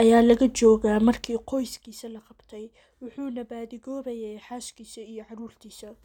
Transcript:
ayaa laga joogaa markii qoyskiisa la qabtay, wuxuuna baadi goobayay xaaskiisa iyo caruurtiisa.